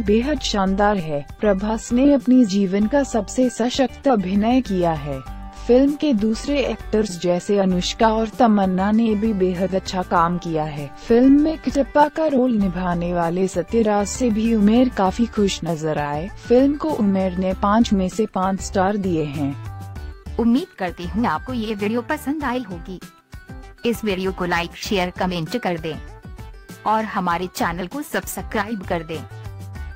बेहद शानदार है प्रभास ने अपनी जीवन का सबसे सशक्त अभिनय किया है फिल्म के दूसरे एक्टर्स जैसे अनुष्का और तमन्ना ने भी बेहद अच्छा काम किया है फिल्म में किटप्पा का रोल निभाने वाले सत्यराज से भी उमेर काफी खुश नजर आए फिल्म को उमेर ने पाँच में से पाँच स्टार दिए हैं उम्मीद करती हूँ आपको ये वीडियो पसंद आई होगी इस वीडियो को लाइक शेयर कमेंट कर दें और हमारे चैनल को सब्सक्राइब कर दें